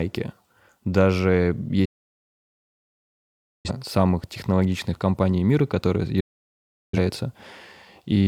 Nike. Даже есть самых технологичных компаний мира, который ежегодно составляется. И